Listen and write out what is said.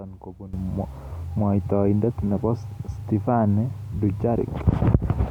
kobun mwataindet nebo Stephane Dujarric.